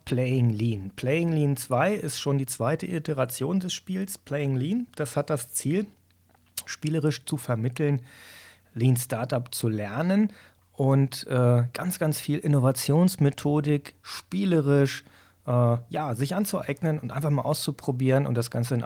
Playing Lean. Playing Lean 2 ist schon die zweite Iteration des Spiels Playing Lean. Das hat das Ziel, spielerisch zu vermitteln, Lean Startup zu lernen und äh, ganz, ganz viel Innovationsmethodik spielerisch äh, ja, sich anzueignen und einfach mal auszuprobieren und das Ganze in